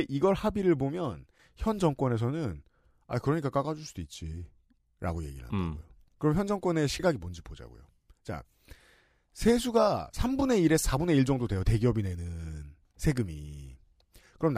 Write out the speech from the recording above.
이걸 합의를 보면 현 정권에서는 아 그러니까 깎아줄 수도 있지라고 얘기를 한다고요. 음. 그럼 현 정권의 시각이 뭔지 보자고요. 자 세수가 3분의 1에 4분의 1 정도 돼요. 대기업이 내는 세금이. 그럼